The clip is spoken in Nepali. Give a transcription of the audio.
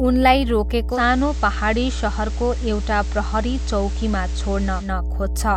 उनलाई रोकेको सानो पाहाडी सहरको एउटा प्रहरी चौकीमा छोड्न खोज्छ।